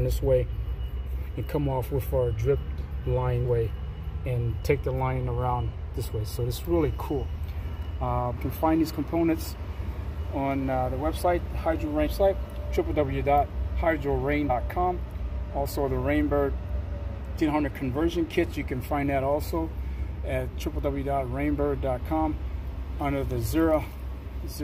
this way and come off with our drip line way and take the line around this way so it's really cool uh, can find these components on uh, the website hydrorain website www.hydrorain.com also the rainbird 1800 conversion kits you can find that also at www.rainbird.com under the zero